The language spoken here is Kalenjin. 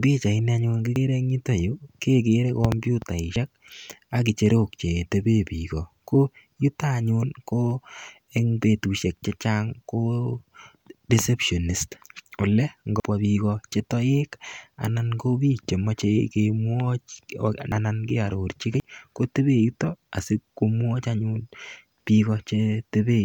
pichaini anyun kikere en yuton yuu kekere komputishek ak ngecherik chetebe bik ko yuton anyun ko en betushek chechang ko deceptionist ne gobwa bik cheyoek ana ko bik chemoche kemwoun anan keororchi kii kotebe yuton asikomwochi anyun bik Iko cheteben